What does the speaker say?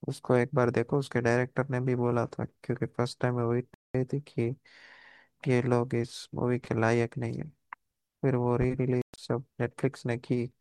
उसको एक बार देखो उसके डायरेक्टर ने भी बोला था क्योंकि फर्स्ट टाइम वो इतने गई थी कि ये लोग इस मूवी के लायक नहीं है फिर वो री रिलीज जब नेटफ्लिक्स ने की